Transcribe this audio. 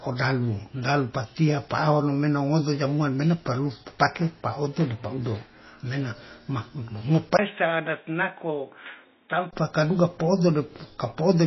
o dalu dalu pa tia pa aho mena ngodo jamuan mena perlu pa pake odo de pa udo mena mo pesta adat nako tampa ka duga de po odo de ka po odo